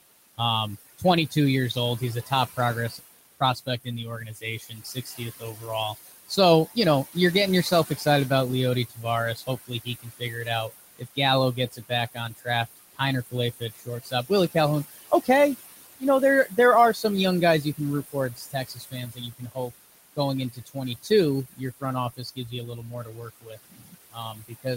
Um, 22 years old. He's a top progress prospect in the organization, 60th overall. So, you know, you're getting yourself excited about Leody Taveras. Hopefully he can figure it out. If Gallo gets it back on draft, Kiner Falefa shortstop, Willie Calhoun, okay. You know, there there are some young guys you can root for as Texas fans that you can hope going into 22, your front office gives you a little more to work with. Um, because